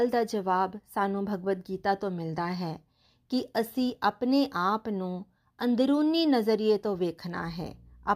ਦਾ ਜਵਾਬ ਸਾਨੂੰ ਭਗਵਦ ਗੀਤਾ ਤੋਂ ਮਿਲਦਾ ਹੈ ਕਿ ਅਸੀਂ ਆਪਣੇ ਆਪ ਨੂੰ ਅੰਦਰੂਨੀ ਨਜ਼ਰੀਏ ਤੋਂ ਵੇਖਣਾ ਹੈ